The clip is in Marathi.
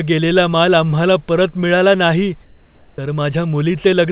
गेलेला माल आम्हाला परत मिळाला नाही तर माझ्या मुलीचे लग्न